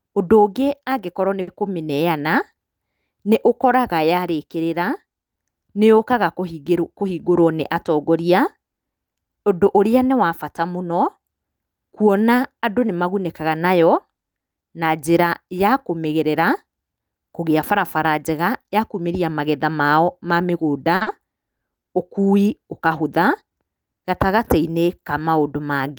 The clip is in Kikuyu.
Ũndũ ũngĩ angĩkorwo nĩ kũmĩnenana, nĩ ũkoraga yarĩkĩrĩra, nĩ yũkaga kũhingũrwo nĩ atongoria, Úndũ ũrĩa nĩ wa bata mũno, kuona andũ nĩ magunĩkaga nayo, na njĩra ya kũmĩgerera, kũgĩa barabara njega ya kumĩria magetha mao ma mĩgũnda, ũkui ũkahũtha gatagatĩ-inĩ ka maũndũ mangĩ.